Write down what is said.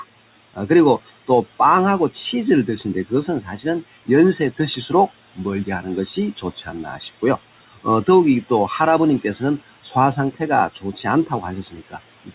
어, 그리고 또 빵하고 치즈를 드시는데 그것은 사실은 연세 드실수록 멀리하는 것이 좋지 않나 싶고요. 어, 더욱이 또 할아버님께서는 소화 상태가 좋지 않다고 하셨으니까 주의하시는